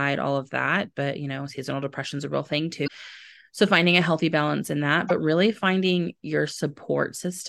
all of that. But, you know, seasonal depression is a real thing too. So finding a healthy balance in that, but really finding your support